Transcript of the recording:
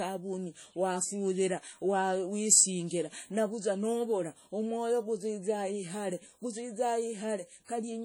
kasavuni wafuyera. waisengera. navuzwa nuvura umwoyo kuziza ihare guziza ihare kari